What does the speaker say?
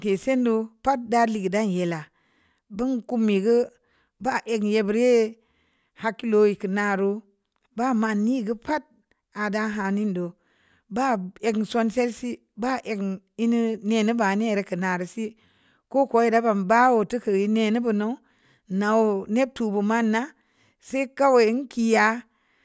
se'ndo’ pa'at da le gigə da yella dun kumi gə ba ek ne’ burii'a hakkilo na reu ba man ne’ gə pa'at ada hanin dou’ ba-ek nu sonse’ si ba ek lnu ne’ nu bane’ re’ ka'nar sii ko'o’ kuwa re’ bamba o’ tuku'e nne’ nu bun no'o’ neb tubun ma na sai kawai nkii ya